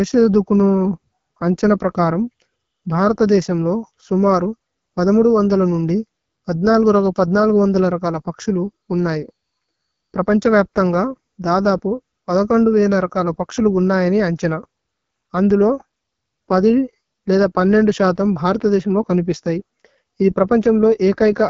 അന്ദു ലോ പദി ലേഇദ പന്നേന്ദു।